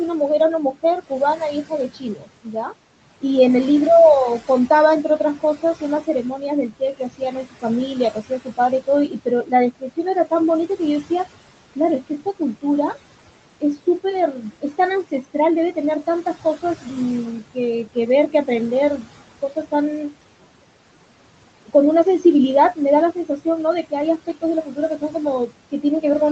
una mujer, era una mujer cubana, hija de chino, ¿ya? Y en el libro contaba, entre otras cosas, unas ceremonias del té que hacían en su familia, que hacía su padre y todo, y, pero la descripción era tan bonita que yo decía, claro, es que esta cultura es súper, es tan ancestral, debe tener tantas cosas mm, que, que ver, que aprender, cosas tan, con una sensibilidad, me da la sensación, ¿no? De que hay aspectos de la cultura que son como, que tienen que ver con